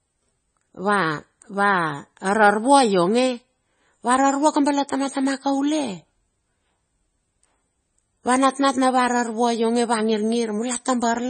va va ararvua ionge, a va ararvua kamba la tamatama kaule, va natnat na ararvua ionge va ngirngir mula tabar